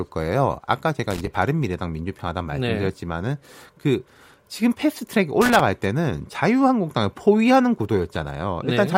거예요. 아까 제가 이제 바른미래당 민주평화당 말씀드렸지만은 네. 그 지금 패스트트랙에 올라갈 때는 자유한국당을 포위하는 구도였잖아요. 일단 네.